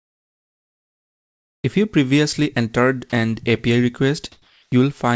If you previously entered an API request, you will find